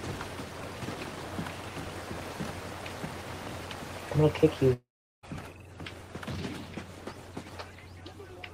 gonna kick you.